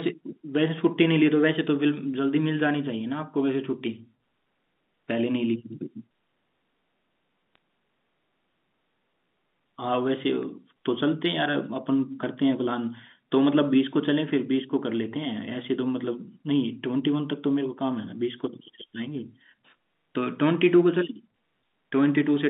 वैसे छुट्टी नहीं ली तो वैसे तो विल- जल्दी मिल जानी चाहिए ना आपको वैसे छुट्टी पहले नहीं ली हाँ वैसे तो चलते हैं यार अपन करते हैं प्लान तो मतलब बीस को चलें फिर बीस को कर लेते हैं ऐसे तो मतलब नहीं ट्वेंटी वन तक तो मेरे को काम है ना बीस को तो नहीं चल पाएंगे तो ट्वेंटी टू को चलें ट्वेंटी टू से